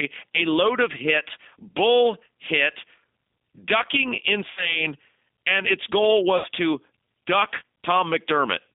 a load of hit, bull hit, ducking insane, and its goal was to duck Tom McDermott.